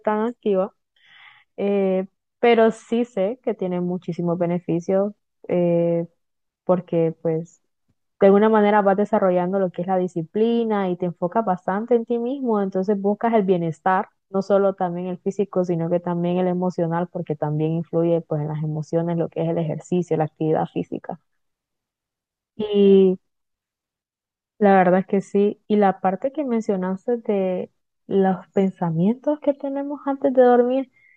tan activa, eh, pero sí sé que tiene muchísimos beneficios, eh, porque pues de alguna manera vas desarrollando lo que es la disciplina y te enfocas bastante en ti mismo, entonces buscas el bienestar, no solo también el físico, sino que también el emocional, porque también influye pues en las emociones lo que es el ejercicio, la actividad física. La verdad es que sí. Y la parte que mencionaste de los pensamientos que tenemos antes de dormir,